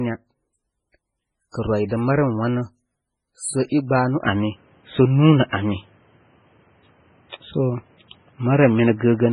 wanya, kə rwidə marəm wanə sə i gbanu ami sə núnə ami. So marəm minə gəgən